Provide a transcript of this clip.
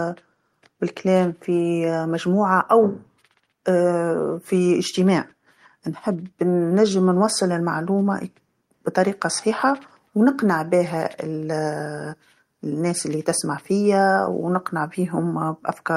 الكلام في مجموعه أو في اجتماع، نحب ن- نجم نوصل المعلومة بطريقة صحيحة ونقنع بيها ال- الناس اللي تسمع فيا ونقنع فيهم بأفكاري.